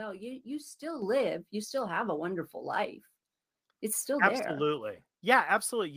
you you still live, you still have a wonderful life. It's still Absolutely. there. Absolutely. Yeah, absolutely. You